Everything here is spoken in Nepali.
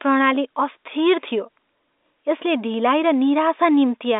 प्रणाली अस्थिर थियो, यसले ढिलाइ र निराशा निम्त्यायो।